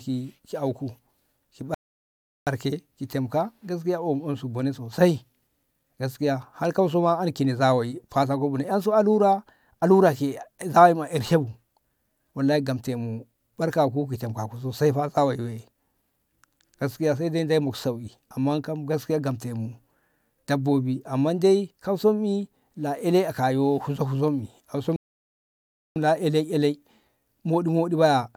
ki auku ki ɓarke ki temka gaskiya ƴa onsu bone sosai gaskiya har kauso ma an kine zawayi kauso nzuni ansu allura- allura ki zawayi ma ƴa a ershebu wallayi gamtemu ɓarkaku ki temkaku sosai fa zawayi bei gaskiya saide Deyi moktu sauƙi amman kam gaskiya gamtemu dabbobi amman dai kauso mi la ƴa lai a ka yo moɗi- moɗi ba